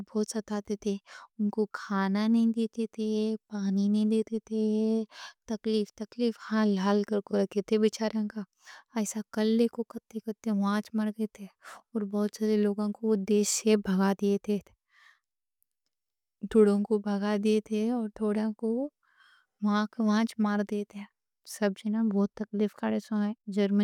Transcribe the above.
بہت ستاتے تھے۔ انھوں کو کھانا نہیں دیتے تھے، پانی نہیں دیتے تھے۔ تکلیف، تکلیف، حال حال کر کے رکھے تھے بیچاروں کا۔ ایسا کلے کو کتے کتے وہاں مر جاتے تھے۔ اور بہت سارے لوگاں کو وہ دیش سے بھگا دیئے تھے۔ تھوڑوں کو بھگا دیئے تھے، اور تھوڑا کو وہاں کھاں مار دیئے تھے۔ سب جنوں کو بہت تکلیف کرے سو ہے، جرمنی